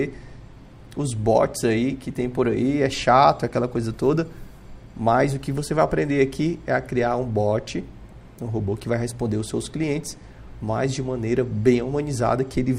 os bots aí que tem por aí, é chato, aquela coisa toda. Mas o que você vai aprender aqui é a criar um bot, um robô que vai responder os seus clientes mas de maneira bem humanizada, que ele